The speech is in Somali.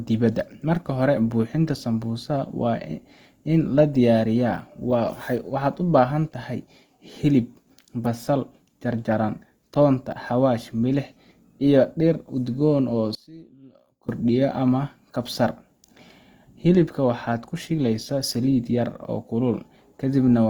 dibadda . Marka hore, buuxinta sambusada waa in la diyaariyaa. Waxaad u baahan doontaa hilib , basal jarjaran, toonta, xawaash, milix, iyo dhir udgoon sida kordiya ama kabsar. Hilibka waxaad ku shiilaysaa saliid yar oo kulul, kadibna